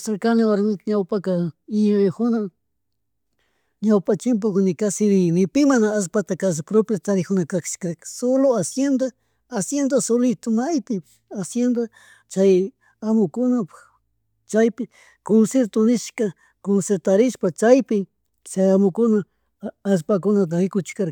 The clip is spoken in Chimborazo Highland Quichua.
kawsarkani warmiku ñawpaka yuyakjuna, ñawpa chimpuka ni kashiri ni pi mana allpata kalli propio charijunakajishkaka solo acieda, acienda solito maypipish acienda chay amukunapuk chaypi concierto nihska, concertashpa chaypi chay amukuna allpakunata rikuchijarka